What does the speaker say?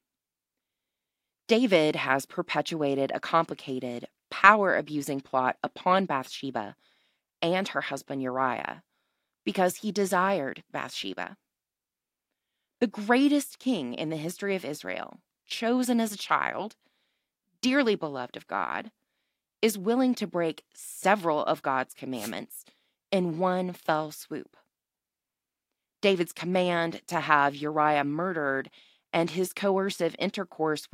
David has perpetuated a complicated, power abusing plot upon Bathsheba and her husband Uriah because he desired Bathsheba. The greatest king in the history of Israel, chosen as a child, dearly beloved of God, is willing to break several of God's commandments in one fell swoop. David's command to have Uriah murdered and his coercive intercourse